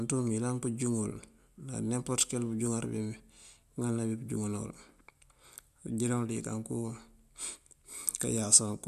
umënţan mëyëlan pënjúŋ wël á emporët ke bunjúŋar bí mëŋal bí bunjúŋala uwël bënjëlan uliyëk anku kayasa anku,